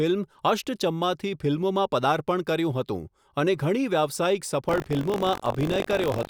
film 'અષ્ટચમ્મા'થી ફિલ્મોમાં પદાર્પણ કર્યું હતું અને ઘણી વ્યાવસાયિક સફળ ફિલ્મોમાં અભિનય કર્યો